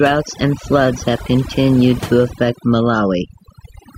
droughts and floods have continued to affect Malawi.